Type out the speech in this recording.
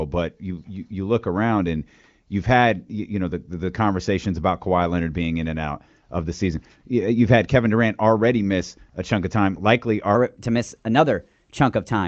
But you you, you look around and you've had you, you know the the conversations about Kawhi Leonard being in and out of the season. You've had Kevin Durant already miss a chunk of time, likely are to miss another chunk of time.